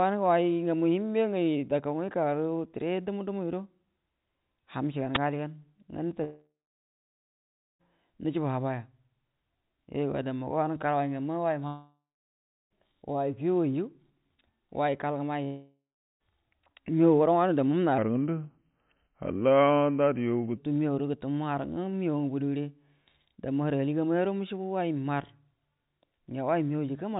wanən way ngamu yəda kaungnə yaka gərə təre dumu dumu yuo guəro ham cəagan gə aligan, nətal nəcəabu haba ya, yoyuga damma ga wanənga kala way ngamma, way way feyayyu, way kagəma, məhaw guəran wanəngə damma mhəmnawa, halla dadayo gutə maharrə gutə məhaw, məhaw gə budu gəre, damma hərə aligamu yaro məcəabu way mahar gəa way məhaw jəkə bal